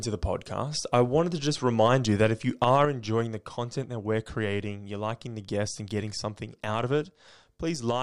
into the podcast, I wanted to just remind you that if you are enjoying the content that we're creating, you're liking the guests and getting something out of it, please like,